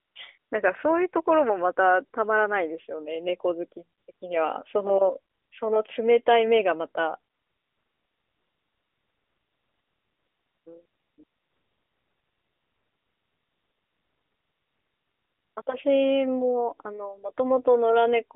なんかそういうところもまたたまらないですよね。猫好き的には。その、その冷たい目がまた。うん私も、あの、もともと野良猫